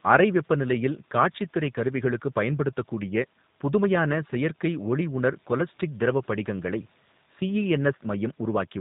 அறை வெப்பநிலையில் காட்சித் திரைக் கருவிகளுக்கு பயன்படுத்தக் கூடிய புதுமையான செயற்கை ஒளிஉணர் கொலஸ்ட்ரிக் திரவ படிகங்களை சிஇஎன்எஸ் மையம் உருவாக்கி